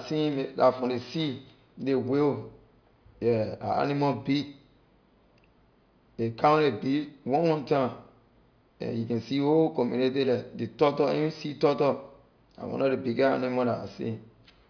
seen it la from ley sea ley whale yeah la animal big ley come on ley beach one one time and you can see whole community the ley turtle any sea turtle la one of ley biggest animal la I seen.